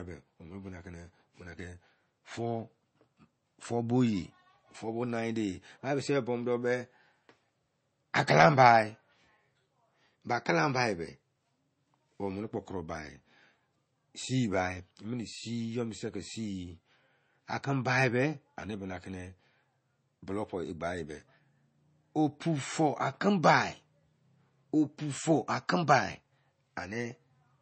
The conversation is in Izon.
be omini boni aki, fou bo yi fou bo nai de. Aken lam bai. Be akal ambai be omini kpo kuro bai. Siyi bai omini si. Eyo bese ke si yi. Aken bai be. Opu fou aken bai. Ani